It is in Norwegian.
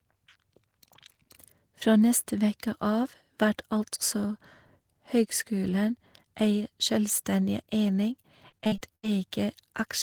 Frå neste veke av vert altså høgskulen ei sjølvstendig eining, eit eige